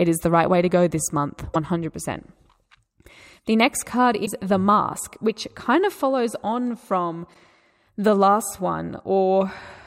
It is the right way to go this month, 100%. The next card is The Mask, which kind of follows on from the last one, or